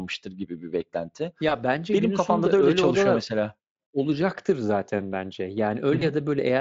gibi bir beklenti. Ya bence benim kafamda da öyle, öyle çalışıyor odalar, mesela olacaktır zaten bence. Yani öyle ya da böyle eğer